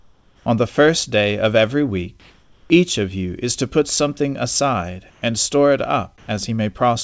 On the first day of every week, each of you is to put something aside and store it up as he may prosper,